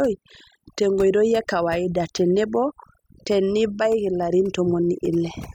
tenkoitoi e kawaida tenebo tinibaiki larin ntomoni ile .